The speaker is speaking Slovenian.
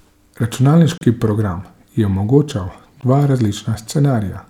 Računalniški program je omogočal dva različna scenarija.